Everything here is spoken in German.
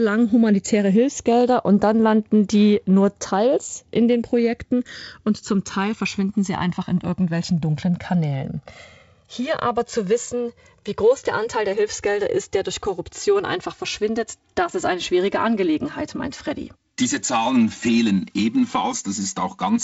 humanitäre Hilfsgelder und dann landen die nur teils in den Projekten und zum Teil verschwinden sie einfach in irgendwelchen dunklen Kanälen. Hier aber zu wissen, wie groß der Anteil der Hilfsgelder ist, der durch Korruption einfach verschwindet, das ist eine schwierige Angelegenheit, meint Freddy. Diese Zahlen fehlen ebenfalls. Das ist auch ganz,